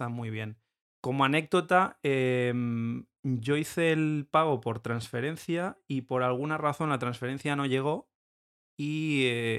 muy bien. Como anécdota, em, yo hice el pago por transferencia y por alguna razón la transferencia no llegó y eh,